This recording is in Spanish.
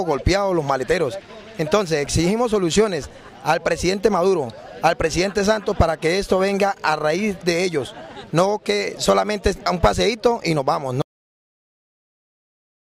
golpeados los maleteros. Entonces exigimos soluciones al presidente Maduro, al presidente Santos para que esto venga a raíz de ellos no que solamente un paseíto y nos vamos, no.